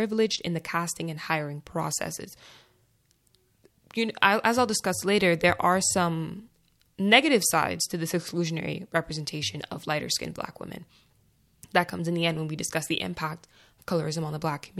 privileged in the casting and hiring processes. You know, I, as I'll discuss later, there are some negative sides to this exclusionary representation of lighter skinned black women. That comes in the end when we discuss the impact of colorism on the black